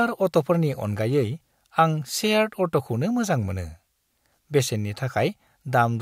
अट'फोरनि अनगायै, आं शेयार्ड अट'खौनो मोजां मोनो, बेसेननि थाखाय दाम-दर